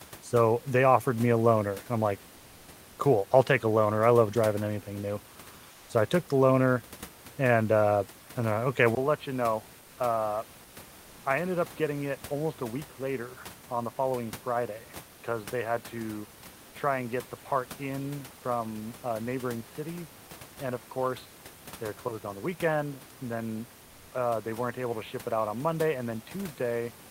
So they offered me a loaner. And I'm like, cool, I'll take a loaner. I love driving anything new. So I took the loaner and, uh, and they're like, okay, we'll let you know. Uh, I ended up getting it almost a week later on the following Friday because they had to try and get the part in from a neighboring city. And of course, they're closed on the weekend. And then uh, they weren't able to ship it out on Monday. And then Tuesday,